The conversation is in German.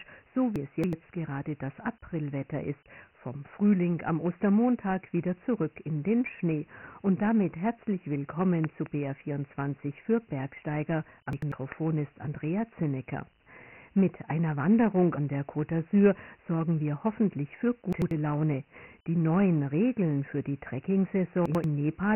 so wie es jetzt gerade das Aprilwetter ist, vom Frühling am Ostermontag wieder zurück in den Schnee. Und damit herzlich willkommen zu BR24 für Bergsteiger. Am Mikrofon ist Andrea Zinnecker. Mit einer Wanderung an der Côte d'Azur sorgen wir hoffentlich für gute Laune. Die neuen Regeln für die Trekking-Saison in Nepal